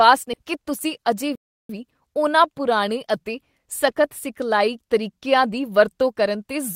ਨਹੀਂ ਕੀ ਤੁਸੀਂ ਅਜੇ ਵੀ ਉਨ੍ਹਾਂ ਪੁਰਾਣੇ ਅਤੇ ਸਖ਼ਤ ਸਿਖਲਾਈ ਤਰੀਕਿਆਂ ਦੀ ਵਰਤੋਂ ਕਰਨ 'ਤੇ